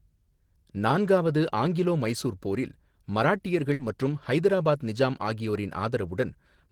நான்காவது ஆங்கிலோ மைசூர் போரில், மராட்டியர்கள் மற்றும் ஹைதராபாத் நிஜாம் ஆகியோரின் ஆதரவுடன்